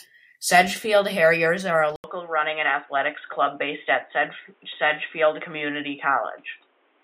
"Sedgefield Harriers" are a local running and athletics club based at Sedgefield Community College.